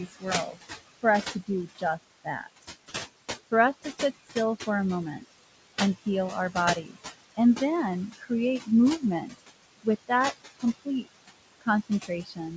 paced world for us to do just that. For us to sit still for a moment and feel our bodies, and then create movement with that complete concentration